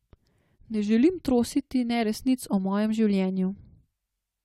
Ne želim trositi neresnic o mojem življenju.